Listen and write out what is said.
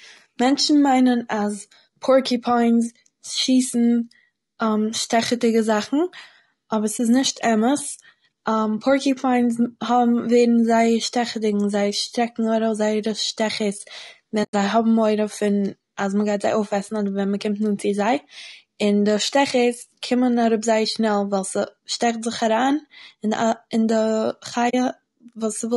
מענטשען מיינען אז פארקיופיינס שיסן שטעכעדיגע זאכן, אבער ס'איז נישט אמת פארקיופיינס האבן ווערן זייער שטעכעדיג און זיי שטעקן ארויס זייערע שטעכעס ווען זיי האבן מורא פון, אז מ'גייט זיי אויפעסן אדער ווען מ'קומט נאנט צו זיי און די שעטעכערס קומען אראפ זייער שנעל ווייל ס'שטעקט זיך אריין אין די חי' וואס ס'וויל